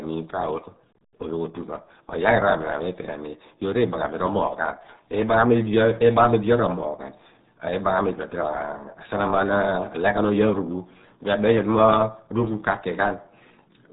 ni pa ologhotupho oyaghiri pho ami rami yoor libaghami yoor romooghan, imaghami di yoor roomooghaan odi ra like ghan osaram arughumiu beni nyodi mo rughu kaki ghan